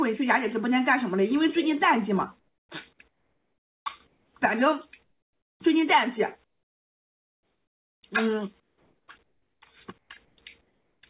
会去雅姐直播间干什么了？因为最近淡季嘛，反正。最近战绩，嗯，